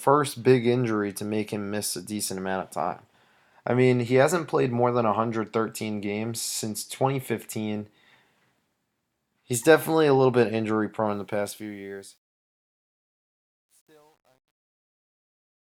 first big injury to make him miss a decent amount of time. I mean, he hasn't played more than 113 games since 2015 He's definitely a little bit injury prone in the past few years. Still, I think it's a great move for the